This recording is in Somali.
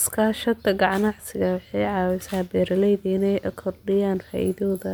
Iskaashatada ganacsigu waxay ka caawisaa beeralayda inay kordhiyaan faa'iidadooda.